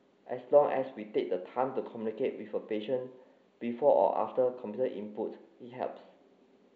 as long as we take the time to communicate with a patient before or after computer input it helps